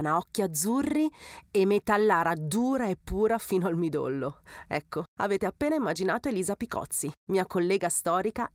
occhi azzurri e metallara dura e pura fino al midollo. Ecco, avete appena immaginato Elisa Picozzi, mia collega storica